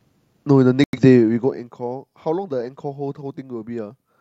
no the next day we go Angkor how long the Angkor whole whole thing will be ah